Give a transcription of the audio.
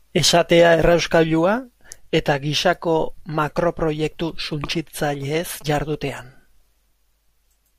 Esatea errauskailua eta gisako makroproiektu suntsitzaileez jardutean.